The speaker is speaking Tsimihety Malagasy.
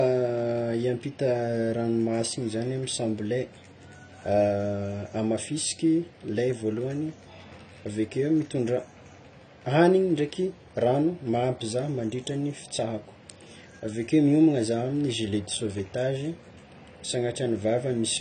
hiampita ranomasiny zany amy sambo ley hamafisiky ley voalohany, aveke mitondra hagniny ndraiky rano mahampy zah mandritra ny fitsahako, aveke miomana zah amy gilet de sauvetage sagnatria ny vava misy